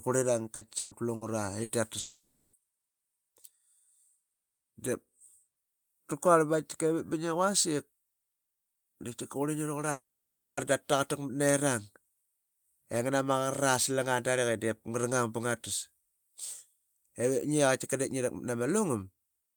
qurliarng ip qaitiki savat lungura ip ta ta. Diip ta quarl ba qaitika ip ba ngi quasik de tika qurlingi raqurla quarl dap ta taqatakmat nerang i ngana ma qaqat ara salang irang aa darlik i diip ngarangang ba ngatas. I vap ngi qaqailika ngia rakmat nama alugam